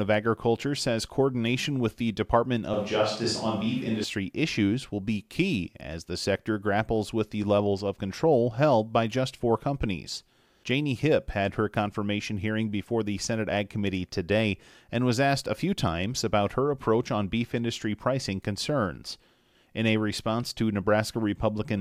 of Agriculture says coordination with the Department of Justice on beef industry issues will be key as the sector grapples with the levels of control held by just four companies. Janie Hipp had her confirmation hearing before the Senate Ag Committee today and was asked a few times about her approach on beef industry pricing concerns. In a response to Nebraska Republican